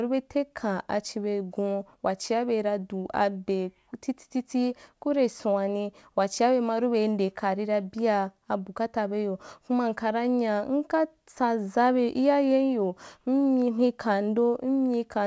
be te kaa achinbe gun wacha beira du abe titi titi ko nde ason anì wachia be ma ru be, ndeka rìra bia abu katabe iyo, kuma nkara nya nka tsaza abe kyayem yo m myi hwenka ndo mm yika